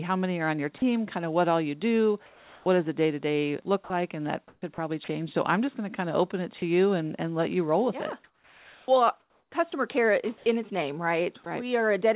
how many are on your team? Kind of what all you do? What does a day to day look like? And that could probably change. So I'm just going to kind of open it to you and, and let you roll with yeah. it. Well, customer care is in its name, right? Right. We are a